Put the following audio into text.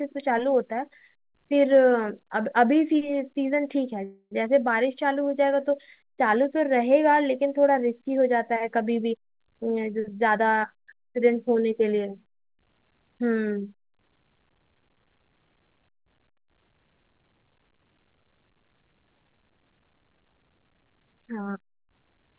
से तो चालू होता है फिर अ, अब अभी सी, सीजन ठीक है जैसे बारिश चालू हो जाएगा तो चालू तो रहेगा लेकिन थोड़ा रिस्की हो जाता है कभी भी अ, ज- ज्यादा एक्सीडेंट होने के लिए हम्म हाँ